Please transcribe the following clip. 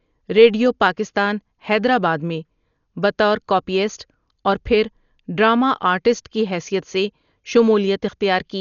Radio Pakistan Hyderabad میں بطور copyist اور پھر ڈرامہ آرٹسٹ کی حیثیت سے شمولیت اختیار کی۔